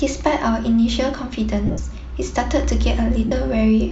despite our initial confidence he started to get a little wary